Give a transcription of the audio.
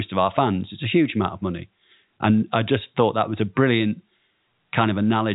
of our fans. It's a huge amount of money. And I just thought that was a brilliant kind of analogy